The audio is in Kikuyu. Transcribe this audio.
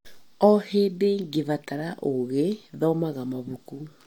O hĩndĩ ngĩbatara ũũgĩ, thomaga mabuku.